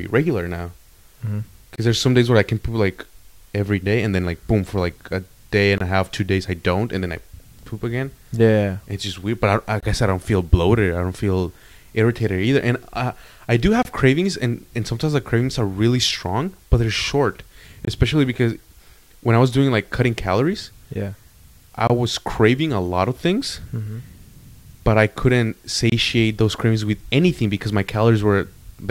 regular now. Mm-hmm. Because mm-hmm. there's some days where I can poop like every day, and then like boom for like a day and a half, two days I don't, and then I poop again. Yeah, it's just weird. But I, I guess I don't feel bloated. I don't feel irritated either. And I I do have cravings, and and sometimes the cravings are really strong, but they're short, especially because when I was doing like cutting calories, yeah I was craving a lot of things, mm-hmm. but I couldn't satiate those cravings with anything because my calories were